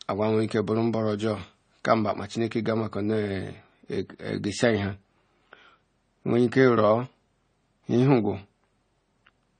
nwerbre boru nborem ajo kembu ama chimex Je gazia nha Iwerile huga